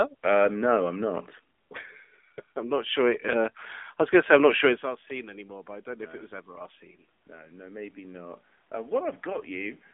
Um, no, I'm not. I'm not sure it. Uh, I was going to say I'm not sure it's our scene anymore, but I don't know no. if it was ever our scene. No, no, maybe not. Uh, what I've got you,